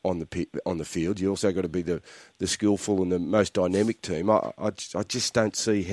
on the on the field. You also got to be the, the skillful and the most dynamic team. I, I, I just don't see